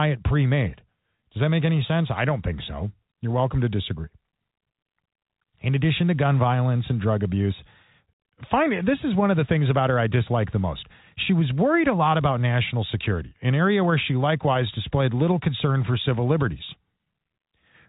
it pre made. Does that make any sense? I don't think so. You're welcome to disagree. In addition to gun violence and drug abuse, finally, this is one of the things about her I dislike the most. She was worried a lot about national security, an area where she likewise displayed little concern for civil liberties.